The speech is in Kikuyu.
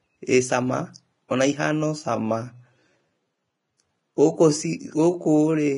ĩ cama ona ihana o cama. Gũkũ, gũkũ rĩ